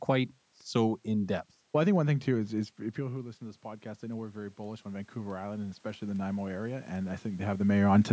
quite so in depth. Well, I think one thing too is, is people who listen to this podcast, they know we're very bullish on Vancouver Island and especially the Nanaimo area. And I think to have the mayor on